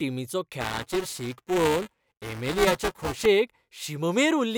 टिमीचो खेळाचेर शेक पळोवन एमेलियाचे खोशेक शीम मेर उरली